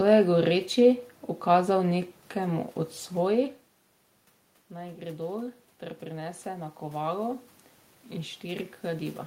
je goreči ukazal nekemu od svojih, naj gre dol ter prinese nakovalo in štiri kladiva.